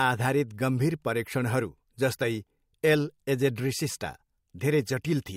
आधारित गम्भीर परीक्षणहरू, जस्तै, एल एजेड्रेसिस्टा, धेरै जटिल